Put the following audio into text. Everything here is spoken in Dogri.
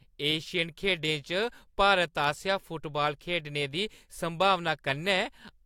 एशियन खेढें च भारत आसेआ फुटबाल खेढने दी संभावना कन्नै